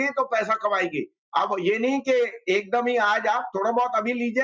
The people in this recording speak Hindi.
तो पैसा कमाएंगे अब ये नहीं कि एकदम ही आज आप थोड़ा बहुत अभी लीजिए